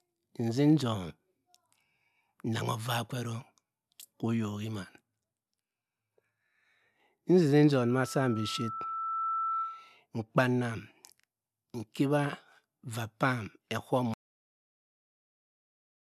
nsin jom nangho ovahr kwe ereng kwo oyok emah nnisinjom nah biship nkpanem nkewi evahr pam chomon